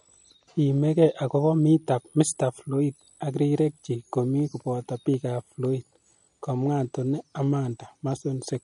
iimekei akopo meet ap Mr.Floyd ak rirek chik komi kopoto pik ap Floyd. " Komwaa Attorny Amanda Mason-Sekula